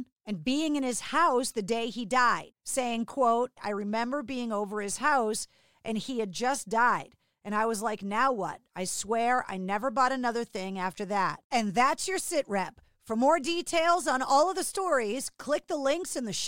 and being in his house the day he died, saying, quote, I remember being over his house and he had just died. And I was like, now what? I swear I never bought another thing after that. And that's your sit rep. For more details on all of the stories, click the links in the show